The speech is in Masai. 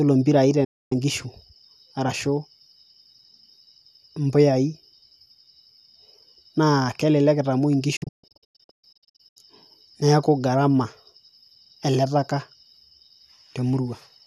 Iyilo mpirai nkishu arashu mpuyai naa kelelek itamuoi nkishu neeku gharama ele taka te murua.